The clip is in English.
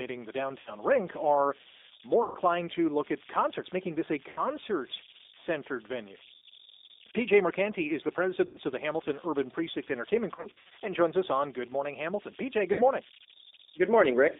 renovating the downtown rink, are more inclined to look at concerts, making this a concert centered venue. PJ Mercanti is the president of the Hamilton Urban Precinct Entertainment Group and joins us on Good Morning Hamilton. PJ, good morning. Good morning, Rick.